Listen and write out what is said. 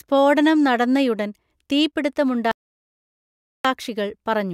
സ്‌ഫോടനം നടന്നയുടൻ തീപിടിത്തമുണ്ടായതായി ദൃക്‌സാക്ഷികൾ പറഞ്ഞു.